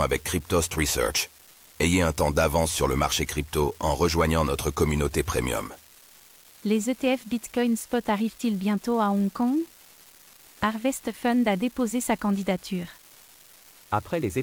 avec Cryptost Research. Ayez un temps d'avance sur le marché crypto en rejoignant notre communauté premium. Les ETF Bitcoin Spot arrivent-ils bientôt à Hong Kong Harvest Fund a déposé sa candidature. Après les